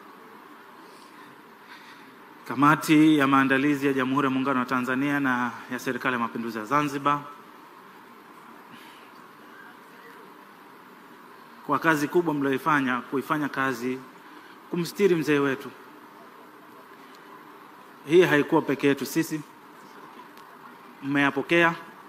kamati ya maandalizi ya Jamhuri ya Muungano wa Tanzania na ya Serikali ya Mapinduzi ya Zanzibar kwa kazi kubwa mlioifanya kuifanya kazi kumstiri mzee wetu. Hii haikuwa peke yetu sisi, mmeyapokea